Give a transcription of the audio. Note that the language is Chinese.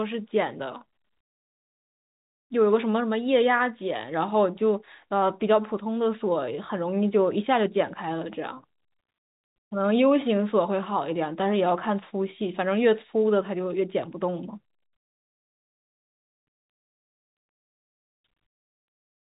是剪的，有一个什么什么液压剪，然后就呃比较普通的锁很容易就一下就剪开了，这样可能 U 型锁会好一点，但是也要看粗细，反正越粗的它就越剪不动嘛。